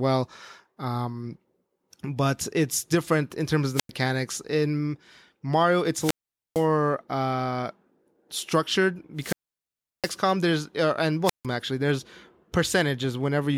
well. Um, but it's different in terms of mechanics. In Mario, it's more uh, structured XCOM there's uh, and both them actually there's percentages whenever you